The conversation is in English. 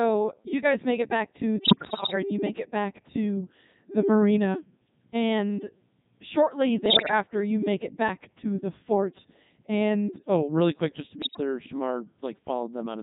So you guys make it back to the car and you make it back to the marina. And shortly thereafter, you make it back to the fort. And oh, really quick, just to be clear, Shamar like followed them on his